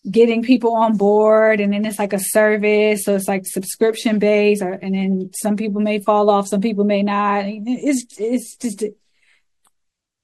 getting people on board, and then it's like a service, so it's like subscription based, or, and then some people may fall off, some people may not. It's it's just